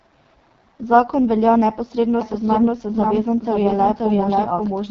Zakon velja neposredno, seznam zavezancev je le pomožni akt.